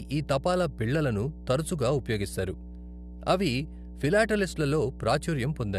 ఈ తపాలా బిళ్లలను తరచుగా ఉపయోగిస్తారు, అవి ఫిలాటలిస్ట్లలో ప్రాచుర్యం